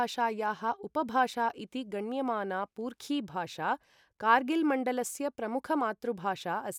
बाल्टीभाषायाः उपभाषा इति गण्यमाना पुर्खी भाषा, कार्गिल्मण्डलस्य प्रमुखमातृभाषा